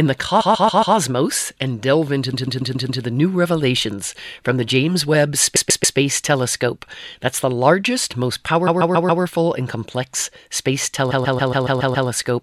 in the cosmos and delve into the new revelations from the James Webb Space Telescope. That's the largest, most powerful, and complex space telescope